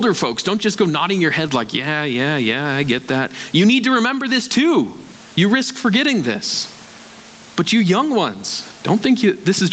older folks, don't just go nodding your head like, yeah, yeah, yeah, I get that. You need to remember this too. You risk forgetting this. But you young ones, don't think you, this is